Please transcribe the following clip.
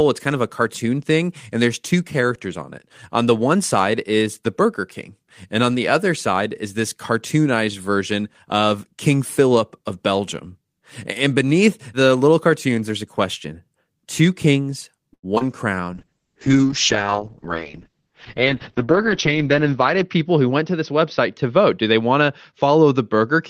it's kind of a cartoon thing, and there's two characters on it. On the one side is the Burger King. And on the other side is this cartoonized version of King Philip of Belgium. And beneath the little cartoons, there's a question Two kings, one crown, who shall reign? And the burger chain then invited people who went to this website to vote. Do they want to follow the Burger